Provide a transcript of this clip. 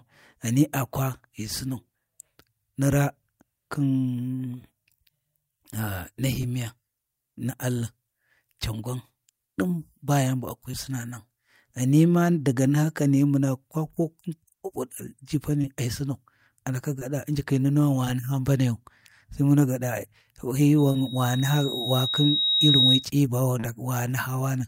ghani akwa ghi Sinau ni ra khin nehemiah Na’Allah can gwan din ba yani buakwi Sina nan, ghani ma daga nahakani muna kwa khin ko kobo di aljibani, ai Sinau a ndaka ga da Unjiki nunuwani wa naha mbanayu wa khin irin wiyi c'iyi bawa naha wana